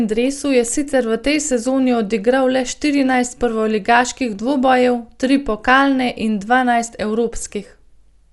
dresu je sicer v tej sezoni odigral le štirinajst prvoligaških dvobojev, tri pokalne in dvanajst evropskih.